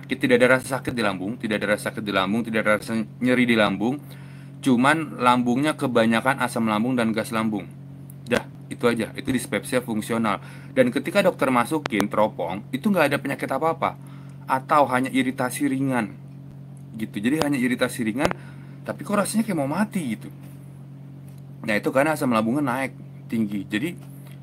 tidak ada rasa sakit di lambung, tidak ada rasa sakit di lambung, tidak ada rasa nyeri di lambung. Cuman lambungnya kebanyakan asam lambung dan gas lambung. Dah, itu aja. Itu dispepsia fungsional. Dan ketika dokter masukin teropong, itu nggak ada penyakit apa-apa. Atau hanya iritasi ringan. Gitu. Jadi hanya iritasi ringan, tapi kok rasanya kayak mau mati gitu. Nah itu karena asam lambungnya naik tinggi. Jadi